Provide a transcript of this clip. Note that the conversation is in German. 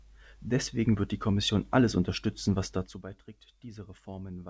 Deswegen wird die Kommission alles unterstützen, was dazu beiträgt, diese Reformen